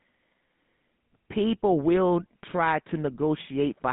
People will try to negotiate for